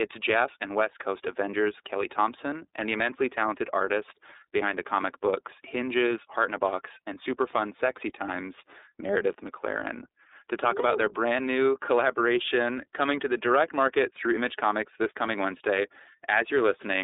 It's Jeff, and West Coast Avengers, Kelly Thompson, and the immensely talented artist behind the comic books Hinges, Heart in a Box, and Super Fun Sexy Times, Meredith McClaren, to talk Hello. about their brand new collaboration coming to the direct market through Image Comics this coming Wednesday. As you're listening,